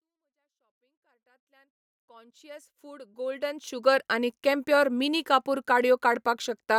तूं म्हज्या शॉपिंग कार्टांतल्यान काँशियस फूड गोल्डन शुगर आनी कैम्प्योर मिनी कापूर काडयो काडपाक शकता?